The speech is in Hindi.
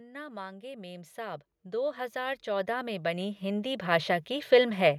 मुन्ना मांगे मेमसाब दो हजार चौदह में बनी हिन्दी भाषा की फिल्म है।